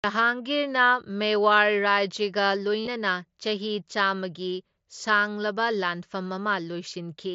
ꯖꯍꯥꯡꯒꯤꯔꯅ ꯃꯦꯋꯥꯔ ꯔꯥꯖ꯭ꯌꯒ ꯂꯣꯢꯅꯅ ꯆꯍꯤ ꯆꯥꯝꯃꯒꯤ ꯁꯥꯡꯂꯕ ꯂꯥꯟꯐꯝ ꯑꯃ ꯂꯣꯏꯁꯤꯟꯈꯤ꯫